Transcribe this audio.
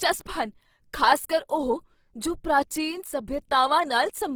ਦਿਲਚਸਪ ਹਨ, ਖ਼ਾਸਕਰ ਉਹ ਜੋ ਪ੍ਰਾਚੀਨ ਸਭਿਅਤਾਵਾਂ ਨਾਲ